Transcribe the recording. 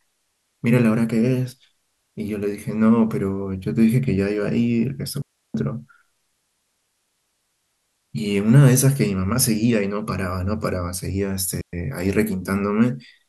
mira la hora que es. Y yo le dije, no, pero yo te dije que ya iba a ir, que esto, otro. Y en una de esas que mi mamá seguía y no paraba, no paraba, seguía, este, ahí requintándome.